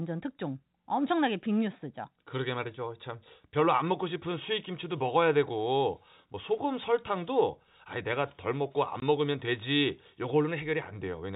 완전 특종. 엄청나게 빅뉴스죠. 그러게 말이죠. 참 별로 안 먹고 싶은 수입 김치도 먹어야 되고 뭐 소금 설탕도 아니 내가 덜 먹고 안 먹으면 되지. 요걸로는 해결이 안 돼요.